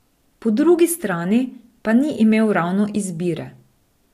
Po drugi strani pa ni imel ravno izbire.